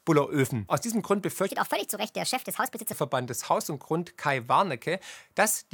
Kohlebulleröfen. Aus diesem Grund befürchtet auch völlig zu Recht der Chef des Hausbesitzerverbandes Haus und Grund, Kai Warnecke, dass die